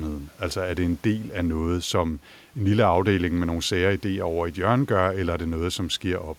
Altså er det en del af noget, som en lille afdeling med nogle sære idéer over et hjørne gør, eller er det noget, som sker op